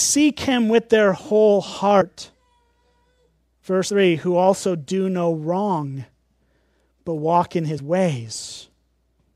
seek him with their whole heart. Verse 3 Who also do no wrong, but walk in his ways.